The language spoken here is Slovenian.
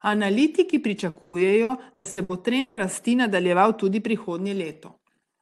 Analitiki pričakujejo, da se bo trend rasti nadaljeval tudi prihodnje leto.